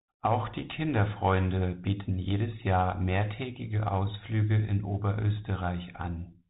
Auch die Kinderfreunde bieten jedes Jahr mehrtägige Ausflüge in Oberösterreich an.